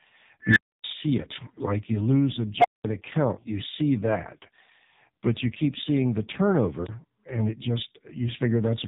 see it. Like you lose a giant account, you see that, but you keep seeing the turnover and it just you figure that's a